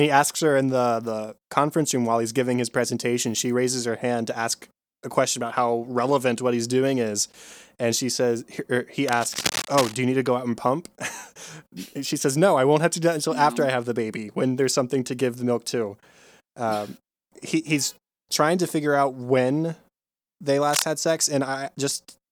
he asks her in the, the conference room while he's giving his presentation, she raises her hand to ask a question about how relevant what he's doing is. And she says, he er, asks, Oh, do you need to go out and pump? she says, No, I won't have to do that until no. after I have the baby when there's something to give the milk to. Um, he, he's trying to figure out when they last had sex. And I just